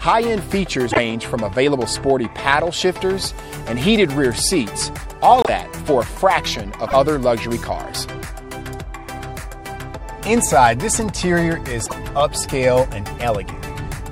High-end features range from available sporty paddle shifters and heated rear seats, all that for a fraction of other luxury cars. Inside, this interior is upscale and elegant,